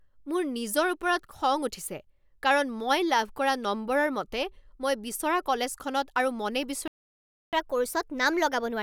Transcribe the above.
মোৰ নিজৰ ওপৰত খং উঠিছে কাৰণ মই লাভ কৰা নম্বৰৰ মতে মই বিচৰা কলেজখনত আৰু মনে বিচৰা ক'ৰ্ছত নাম লগাব